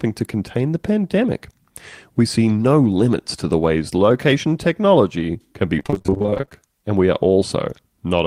to contain the pandemic. We see no limits to the ways location technology can be put to work, and we are also not